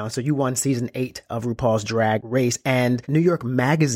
So you won season eight of RuPaul's Drag Race, and New York Magazine